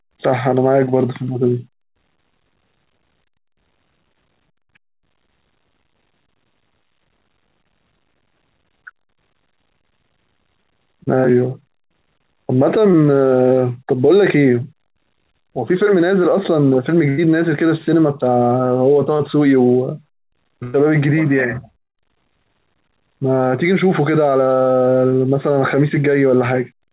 صح انا معاك برضه في النقطة دي ايوه عامة آه، طب بقول لك ايه هو في فيلم نازل اصلا فيلم جديد نازل كده في السينما بتاع هو طه دسوقي و- والشباب الجديد يعني ما تيجي نشوفه كده على مثلا الخميس الجاي ولا حاجة